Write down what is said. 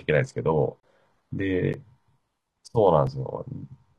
といけないんですけど、で、そうなんですよ。